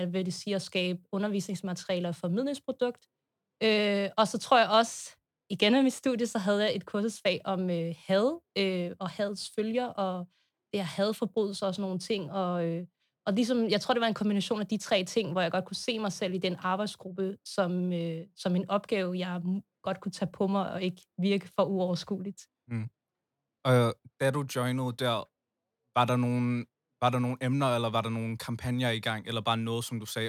vil det sige at skabe undervisningsmaterialer og formidlingsprodukt. Øh, og så tror jeg også, igen af mit studie, så havde jeg et kursusfag om øh, had øh, og hadets følger, og det her hadforbrydelse og sådan nogle ting. Og, øh, og ligesom, jeg tror, det var en kombination af de tre ting, hvor jeg godt kunne se mig selv i den arbejdsgruppe som, øh, som en opgave, jeg godt kunne tage på mig og ikke virke for uoverskueligt. Mm. Og da du joinede der, var der nogle var der nogle emner, eller var der nogle kampagner i gang, eller bare noget, som du sagde,